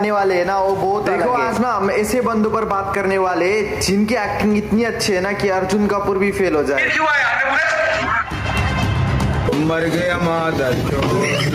वाले है ना वो बहुत देखो आज ना हम ऐसे बंदों पर बात करने वाले जिनकी एक्टिंग इतनी अच्छी है ना कि अर्जुन कपूर भी फेल हो जाए मर गया